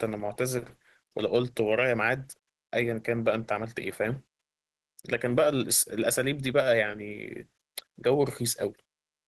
انا معتذر ولا قلت ورايا ميعاد ايا كان بقى انت عملت ايه فاهم لكن بقى الأس- الاساليب دي بقى يعني جو رخيص قوي